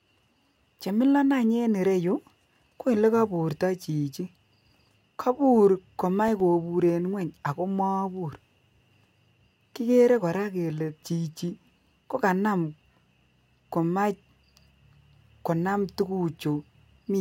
Chemilon anch en ireyuu ko lekoburto chichi, kobur komach koburen ngwony ako mobur. Kikere Koraa kele chichi ko kanam komach konam tukuchu